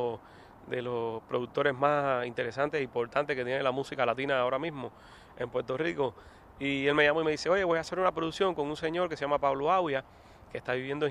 de los productores más interesantes e importantes que tiene la música latina ahora mismo en Puerto Rico. Y él me llamó y me dice, oye, voy a hacer una producción con un señor que se llama Pablo Avia que está viviendo en